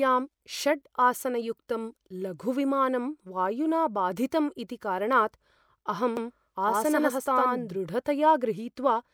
षड् आसनयुक्तं लघु विमानं वायुना बाधितम् इति कारणात् अहम् आसनहस्तान् दृढतया ग्रहीत्वा